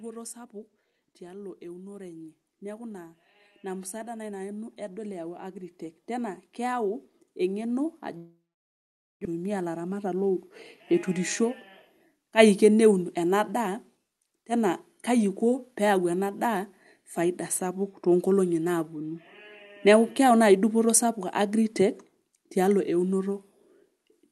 dupoto sapuk tialo eunore enye. neeku ina musaada naaji nanu adol eyau agritech tena keyau eng'eno ajo itumia ilaramata lun eturisho, kaiko eneun na daa, tena kai iko, pee eyau ena daa, faida sapuk too nkolong'i naapuonu, neeku keyau naaji dupoto sapuk agritech tialo eunoto